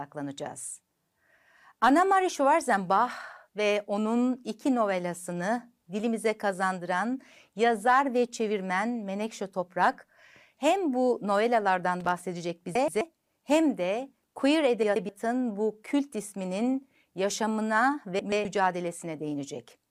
odaklanacağız. Anna Marie Schwarzenbach ve onun iki novelasını dilimize kazandıran yazar ve çevirmen Menekşe Toprak hem bu novelalardan bahsedecek bize hem de queer edebiyatın bu kült isminin yaşamına ve mücadelesine değinecek.